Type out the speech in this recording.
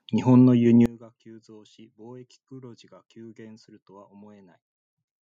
、日本の輸入が急増し、貿易黒字が急減するとは思えない。